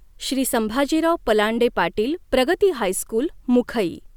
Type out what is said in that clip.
Shri Sambhajirao Palande Patil Pragati high school Mukhai